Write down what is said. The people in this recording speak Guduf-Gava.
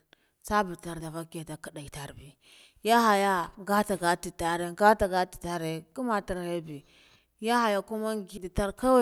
tsabu torta daid tarbe yakhaga ngate ngate tare ngana tore be yakhaya kama ngidatar kawai